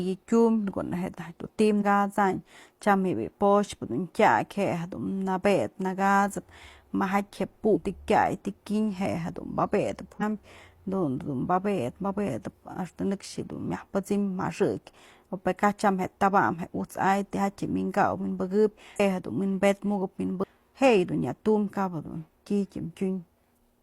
yë tyumbë në ko'o najtyë nakat'sayn tyam bi'i po'oxpë dun tyak je'e jedun nabet nakat'sëp majatyë je'e të kyay të kyën, je'e jedun pabetëp dun dun pabetëp, pabëtë a'axta nëkxë dun myaj pësëm jaxëkyë o pë kaj tyam je'e tabam je'e ujt's ay tyjatyë je' wi'inkaw, wi'inpëkëyb je'e jedun wynbetmukëp je'e yë dun nyatum, kap dun ti'i tëm tyun.